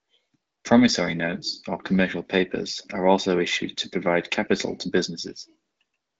Promissory notes, or commercial papers, are also issued to provide capital to businesses.